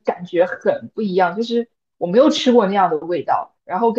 感觉很不一样？就是我没有吃过那样的味道，然后跟